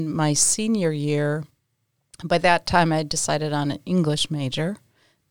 my senior year by that time i decided on an english major